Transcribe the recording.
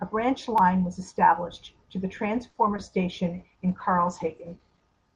a branch line was established to the transformer station in Karlshagen.